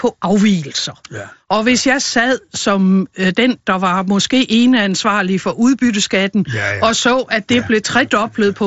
på afvielser. Ja. Og hvis jeg sad som øh, den, der var måske ene ansvarlig for udbytteskatten, ja, ja. og så, at det ja. blev tredoblet på